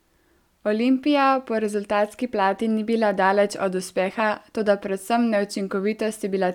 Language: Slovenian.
Olimpija po rezultatski plati ni bila daleč od uspeha, toda predvsem neučinkovitost je bila